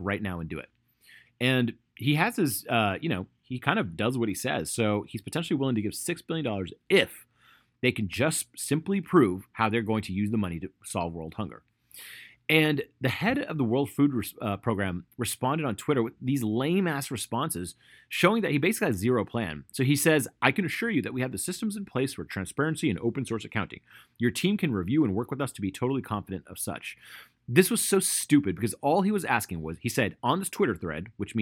right now and do it. And he has his, uh, you know, he kind of does what he says. So he's potentially willing to give six billion dollars if they can just simply prove how they're going to use the money to solve world hunger. And the head of the World Food uh, Program responded on Twitter with these lame ass responses showing that he basically has zero plan. So he says, I can assure you that we have the systems in place for transparency and open source accounting. Your team can review and work with us to be totally confident of such. This was so stupid because all he was asking was, he said on this Twitter thread, which